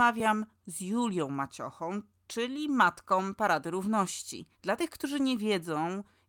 rozmawiam z Julią Maciochą, czyli matką Parady Równości. Dla tych, którzy nie wiedzą,